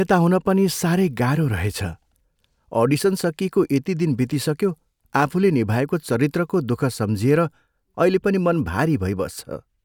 हुन पनि साह्रै गाह्रो रहेछ। अडिसन सकिएको यति दिन बितिसक्यो, आफुले निभाएको चरित्रको दुःख सम्झिएर अहिले पनि मन भारी भइबस्छ।